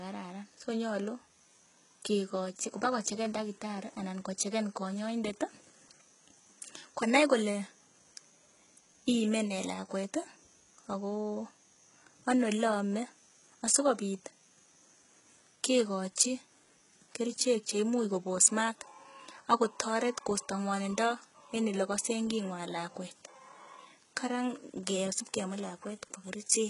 komararan so nyolu boko checken tagitari anan konyoindet konai kole iime nee lakwet ago ano ole ome asikobit kegochi kerichek che imuch kobos ak kotoret en ole kosen king'wan lakwet. Karan ngesib kemut lakwet kwo